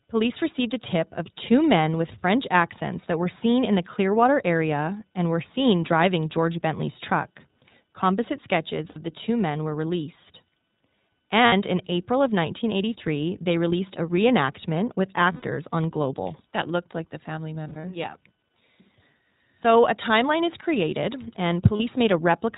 Police received a tip of two men with French accents that were seen in the Clearwater area and were seen driving George Bentley's truck. Composite sketches of the two men were released. And in April of 1983, they released a reenactment with actors on Global. That looked like the family members. Yeah. So a timeline is created, and police made a replica